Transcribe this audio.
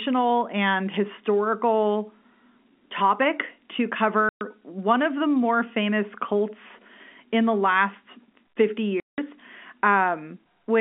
and historical topic to cover one of the more famous cults in the last 50 years. Um,